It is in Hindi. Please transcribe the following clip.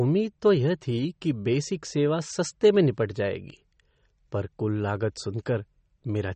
उम्मीद तो यह थी कि बेसिक सेवा सस्ते में निपट जाएगी पर कुल लागत सुनकर मेरा